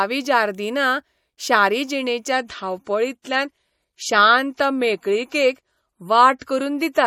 जार्दीनां शारी जिणेच्या धांवपळींतल्यान शांत मेकळीकेक वाट करून दितात.